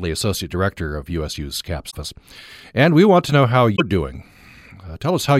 associate director of USU's CAPS office. And we want to know how you're doing. Uh, tell us how